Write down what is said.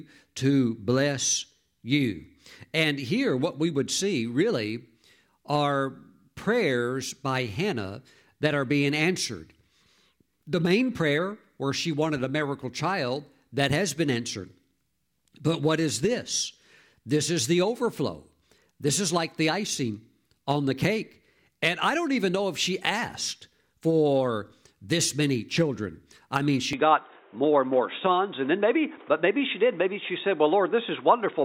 to bless you. And here what we would see really are prayers by Hannah that are being answered. The main prayer where she wanted a miracle child that has been answered. But what is this? This is the overflow. This is like the icing on the cake. And I don't even know if she asked for this many children. I mean, she got more and more sons, and then maybe, but maybe she did. Maybe she said, Well, Lord, this is wonderful,